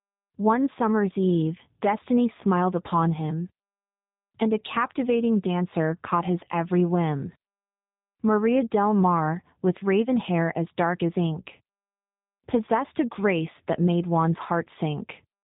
One summer's eve, destiny smiled upon him. And a captivating dancer caught his every whim. Maria del Mar, with raven hair as dark as ink possessed a grace that made Juan's heart sink.